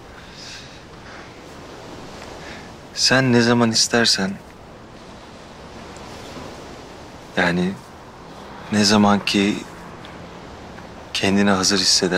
sen ne zaman istersen yani ne zaman ki kendini hazır hissedersen